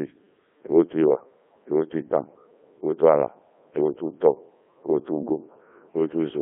ìwotuìwà, ìwotuìtã, ìwotuàlã, ìwotuùtɔ, ìwotuugo, ìwotuùzòòni,